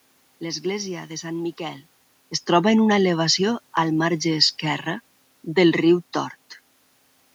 L'església de Sant Miquel es troba en una elevació al marge esquerre del riu Tort.